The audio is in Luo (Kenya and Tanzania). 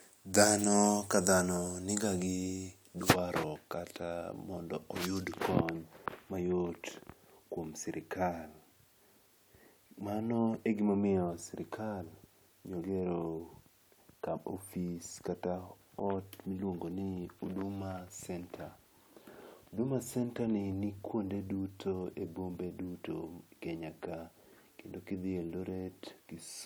Dhano kadhano niga gi dwaro kata mondo oyud kony mayot kuom sirikal. Mano egimomiyo sirikal nogero ofis kata ot miluongoni huduma centre. Huduma centre ni kuonde duto ebombe duto Kenya ka, kendo kidhi Eldoret,